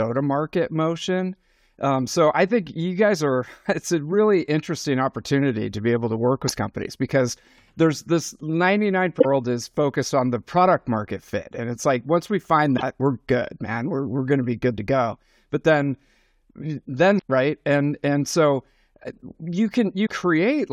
go-to-market motion. Um, so I think you guys are. It's a really interesting opportunity to be able to work companies because there's this 99% world is focused on the product market fit, and it's like once we find that, we're good, man. We're we're going to be good to go. But then then right? And and so uh, you can you create